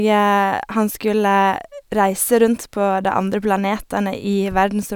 han skulle reise rundt på de andre planetene i verdensrommet.